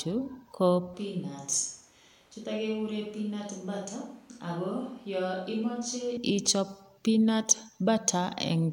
ko peanuts. Chutok keguren peanut butter ago yo imoche ichop peanut butter eng